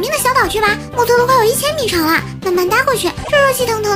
面的小岛去吧，木头都快有一千米长了，慢慢搭过去。这热气腾腾